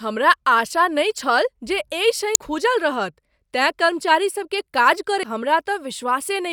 हमरा आशा नहि छल जे एहि शनि खुजल रहत तेँ कर्मचारीसभकेँ काज करैत हमरा तँ विश्वासे नहि